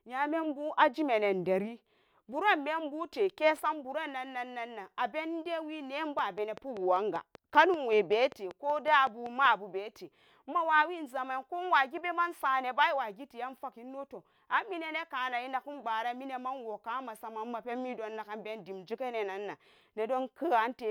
nyam enbu ajimenederi buran menbuhi kesan burannen abenda ne iweba bene pukwo anga kallum we bete ko dabu mamu bete emawawen samen ko we wagen be manma watin laken innoto wema ingum guran penmedom don ke te